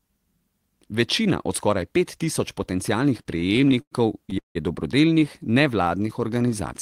Večina od skoraj pet tisoč potencialnih prejemnikov je dobrodelnih, nevladnih organizacij.